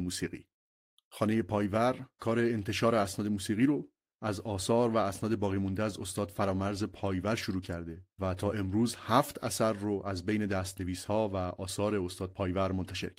موسیقی. خانه پایور کار انتشار اسناد موسیقی رو از آثار و اسناد باقی مونده از استاد فرامرز پایور شروع کرده و تا امروز هفت اثر رو از بین دستنویس ها و آثار استاد پایور منتشر